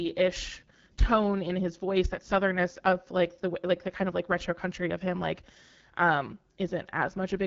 ish tone in his voice, that southernness of like the like the kind of like retro country of him, like um, isn't as much a big